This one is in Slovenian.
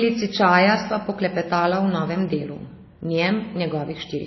čaja sva poklepetala o novem delu, njem, njegovih štirih